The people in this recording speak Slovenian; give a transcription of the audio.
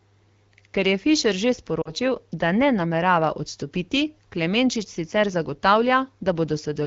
Ker je Fišer že sporočil, da ne namerava odstopiti, Klemenčič sicer zagotavlja, da bodo